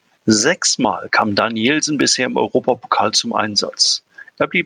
Sechs Mal kam Danielsen bisher im Europapokal zum Einsatz, er blieb